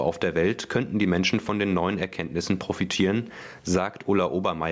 auf der Welt könnten die Menschen von den neuen Erkenntnissen profitieren, sagt Ulla Obermeier,